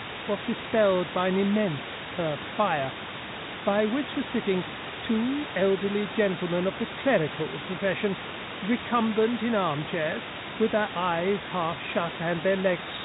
was dispelled by an immense turf fire, by which were sitting two elderly gentlemen of the clerical profession, recumbent in armchairs, with their eyes half shut and their legs